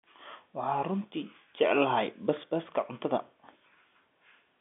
Waxaan runtii jeclahay basbaaska cuntada.